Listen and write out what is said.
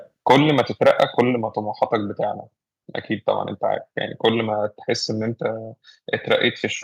فكل ما تترقى كل ما طموحاتك بتعلى اكيد طبعا انت عارف يعني كل ما تحس ان انت اترقيت في